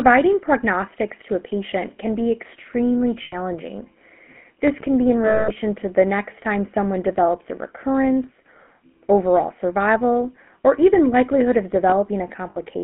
Providing prognostics to a patient can be extremely challenging this can be in relation to the next time someone develops a recurrence, overall survival, or even likelihood of developing a complication.